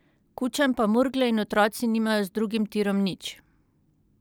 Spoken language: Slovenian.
Kučan pa Murgle in otroci nimajo z drugim tirom nič.